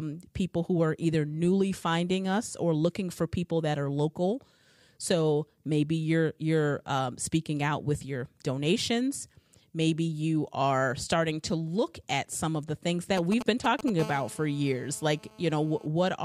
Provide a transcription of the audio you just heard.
um, people who are either newly finding us or looking for people that are local. So maybe you're you're um, speaking out with your donations. Maybe you are starting to look at some of the things that we've been talking about for years, like you know w- what